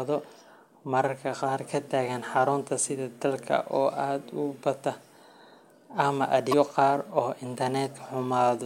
mararka qaar ka taagan xarunta sida dadka oo aad u bata ama adeegyo qaar oo Internetka xumaado